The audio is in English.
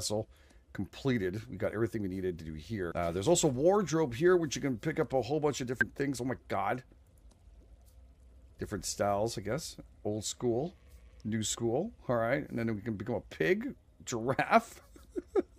Completed. We got everything we needed to do here. Uh, there's also wardrobe here, which you can pick up a whole bunch of different things. Oh my god. Different styles, I guess. Old school. New school. Alright. And then we can become a pig. Giraffe.